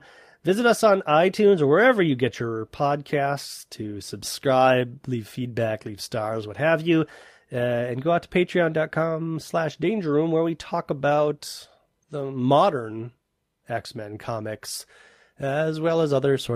Visit us on iTunes or wherever you get your podcasts to subscribe, leave feedback, leave stars, what have you. Uh, and go out to patreon.com slash danger room where we talk about the modern X-Men comics as well as other sort